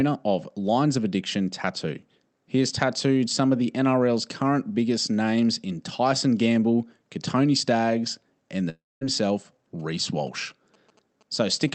owner of Lines of Addiction Tattoo. He has tattooed some of the NRL's current biggest names in Tyson Gamble, Katoni Staggs, and the himself, Reece Walsh. So stick